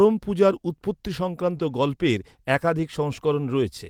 করম পূজার উৎপত্তি সংক্রান্ত গল্পের একাধিক সংস্করণ রয়েছে।